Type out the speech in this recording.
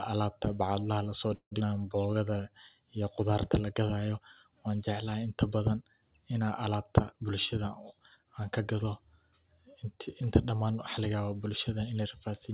bacadlaha lasoo diganaa cambogada iyo qudaarta lagadaayo waan jeclahay inta badan inaan alabta bulshada aan kagado inta diman waxaa laga yaabaa bulshada inaay rafaad